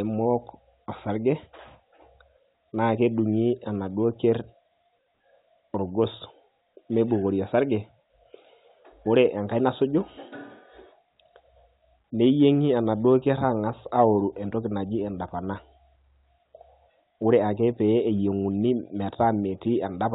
lemook osarge, na kedung'i enaduo ker orgos meibukori osarge, ore enkae nasuju, neyieng'i enaduo ker ang'as aoru entoki naji edapana. Ore ake pee eyieng'uni metaa metii edapana,